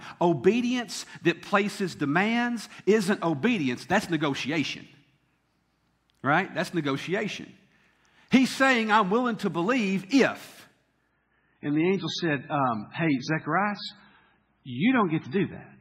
obedience that places demands isn't obedience, that's negotiation. Right? That's negotiation. He's saying, I'm willing to believe if. And the angel said, um, Hey, Zacharias, you don't get to do that.